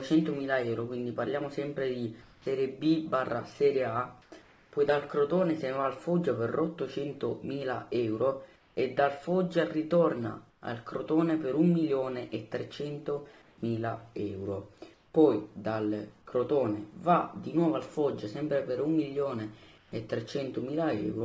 900.000 euro quindi parliamo sempre di Serie B barra Serie A poi dal Crotone se ne va al Foggia per 800.000 euro e dal Foggia ritorna al Crotone per 1 milione e 300 mila euro. Poi dal Crotone va di nuovo al Foggia sempre per 1 milione e 300 mila euro.